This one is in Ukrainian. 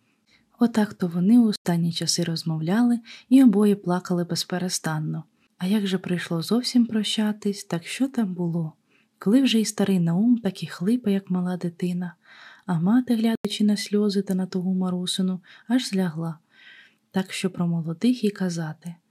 Отак то вони у останні часи розмовляли і обоє плакали безперестанно. А як же прийшло зовсім прощатись, так що там було? Коли вже і старий Наум так і хлипа, як мала дитина, а мати, глядачи на сльози та на того марусину, аж злягла, так що про молодих і казати.